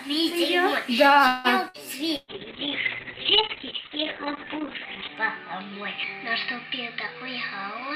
Видите, да. елки светит, личка конфетки и хлопушки помочь. Наступил такой хороший